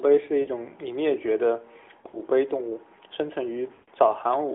杯是属已灭绝的古杯动物，生存于早寒武